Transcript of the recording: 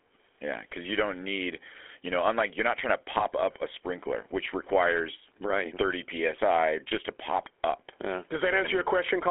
Yeah, because you don't need, you know, unlike you're not trying to pop up a sprinkler, which requires right. 30 psi just to pop up. Yeah. Does that answer your question,